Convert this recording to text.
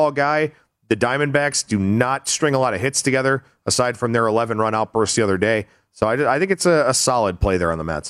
ball guy. The Diamondbacks do not string a lot of hits together, aside from their 11 run outburst the other day. So I, I think it's a, a solid play there on the Mets.